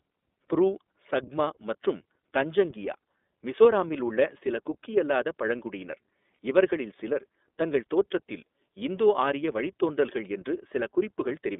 Bru, Chakma மற்றும் தஞ்சங்கியா மிஸோராம்மில் உள்ள சில குக்கி அல்லாத பழங்குடியினர், இவர்களில் சிலர் தங்கள் தோற்றத்தில் இந்தோ ஆரிய வழித்தோன்றல்கள் என்று சில குறிப்புகள்